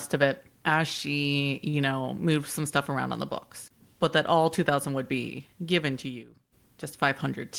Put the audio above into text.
of it as she, you know, moved some stuff around on the books but that all 2000 would be given to you, just 500